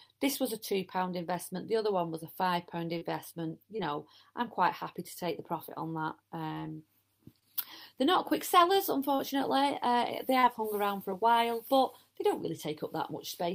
this was a two pound investment. The other one was a five pound investment. You know, I'm quite happy to take the profit on that. Um, they're not quick sellers, unfortunately. Uh, they have hung around for a while, but they don't really take up that much space,